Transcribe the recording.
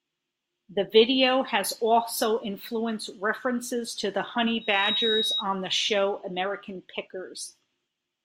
The video has also influenced references to honey badgers on the show "American Pickers".